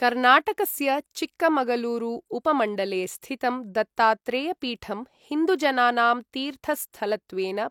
कर्णाटकस्य चिक्कमगलूरु उपमण्डले स्थितं दत्तात्रेयपीठं हिन्दुजनानां तीर्थस्थलत्वेन